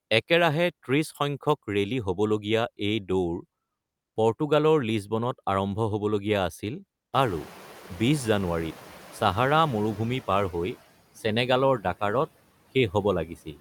একেৰাহে ৩০ সংখ্যক ৰেলী হ’বলগীয়া এই দৌৰ পৰ্তুগালৰ লিছবনত আৰম্ভ হ’বলগীয়া আছিল আৰু ২০ জানুৱাৰীত চাহাৰা মৰুভূমি পাৰ হৈ চেনেগালে ডাকাৰত শেষ হ’ব লাগিছিল।